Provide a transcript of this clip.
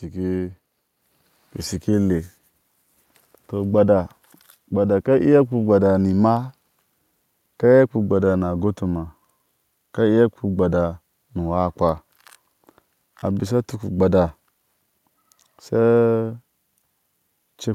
shike ke shike le. tɔ, ugbada, ugbada aka iya kpea o ugbada ni ima aka iya kpea a ugbada ni a gutama, aka iya a kpea o ugbada ni uaakpa a bik sha tuk u ugbada a sha cekpi